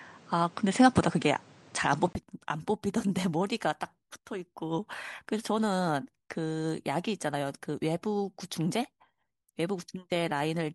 아 근데 생각보다 그게 잘 안 뽑히 안 뽑히던데 머리가 딱 붙어 있고 그래서 저는 그 약이 있잖아요. 그 외부 구충제 외부 구충제 라인을